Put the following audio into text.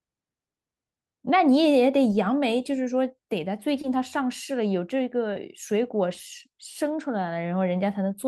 那你也得杨梅，就是说得在最近它上市了，有这个水果生生出来了，然后人家才能做